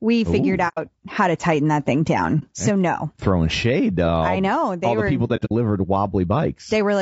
We figured out how to tighten that thing down. So eh, no. Throwing shade. though. I know. They all were, the people that delivered wobbly bikes. They were like,